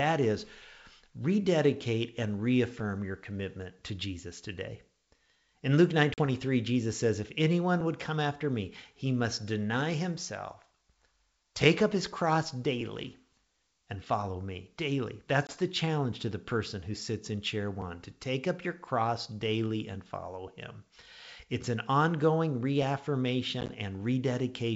that is rededicate and reaffirm your commitment to Jesus today. In Luke 9:23, Jesus says, "If anyone would come after me, he must deny himself, take up his cross daily, and follow me daily." That's the challenge to the person who sits in chair 1, to take up your cross daily and follow him. It's an ongoing reaffirmation and rededication